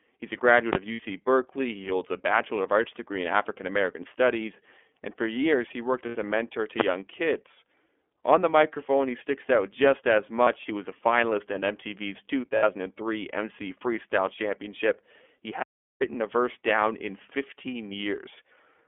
He's a graduate of UC Berkeley, he holds a Bachelor of Arts degree in African American Studies, and for years he worked as a mentor to young kids. On the microphone, he sticks out just as much. He was a finalist in MTV's 2003 MC Freestyle Championship. He hasn't written a verse down in 15 years.